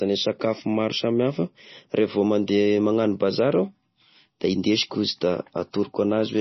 e sakafo maro samy hafa: rehefa mandeha magnano bazara aho: da indesiko izy da atoroko anazy